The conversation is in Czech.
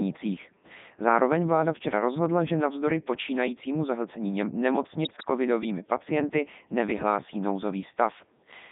pracovnících. Zároveň vláda včera rozhodla, že navzdory počínajícímu zahlcení nemocnic covidovými pacienty nevyhlásí nouzový stav.